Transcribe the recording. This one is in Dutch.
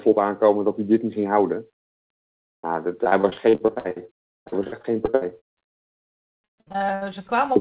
vlot aankomen dat hij dit niet ging houden. Nou, dat, hij was geen partij. Hij was echt geen partij. ze kwamen